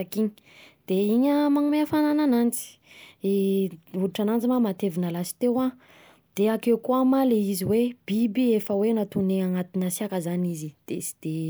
iny, de iny an manome hafanana ananjy, i hoditra ananjy ma matevina lasiteo an, de akeo koa ma le izy hoe biby natao miaina anatin’ny hasiaka zany izy, de sy de